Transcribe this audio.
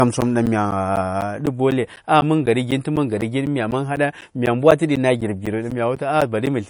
kamtsənon ɗaŋ miah duu